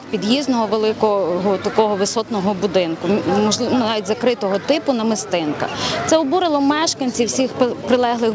під'їзного великого такого висотного будинку, можливо, навіть закритого типу намистинка. Це обурило мешканців мешканці всіх прилеглих